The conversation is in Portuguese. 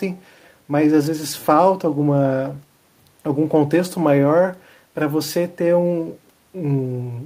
mas às vezes falta alguma, algum contexto maior para você ter um, um